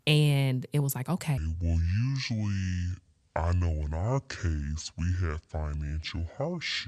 And it was like, okay, well, usually I know in our case, we had financial hardship.